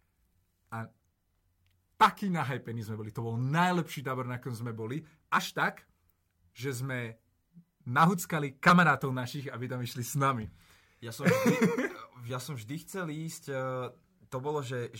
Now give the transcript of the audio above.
a taký nahajpení sme boli, to bol najlepší tábor, na ktorom sme boli, až tak, že sme nahuckali kamarátov našich, aby tam išli s nami. Ja som vždy, ja som vždy chcel ísť, e, to bolo, že,